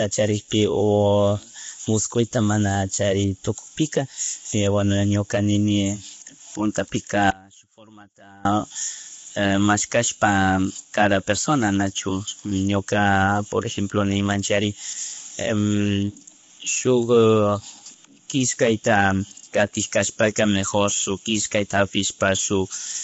charikpi o mushkuyta mana chary tukugpika bueno ñuka nini, puntapia mashkashpa cada persona nachu, ñuka por ejemplo nimanchari, shuk kishkayta katigkashpaka mejor shuk kishkayta japishpa shuk